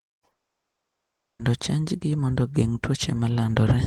mondo ochanjgi mondo ogeng' tuoche malandore